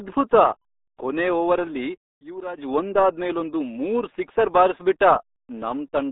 ಅದ್ಭುತ! ಕೊನೇ ಓವರಲ್ಲಿ ಯುವರಾಜ್ ಒಂದಾದ್ಮೇಲೊಂದು ಮೂರ್ ಸಿಕ್ಸರ್ ಬಾರ್ಸ್ಬಿಟ್ಟ, ನಮ್ ತಂಡ